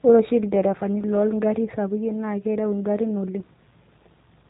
ore oshi ilderevani loo ingarrin sapukin naa kereu ingarrin oleng'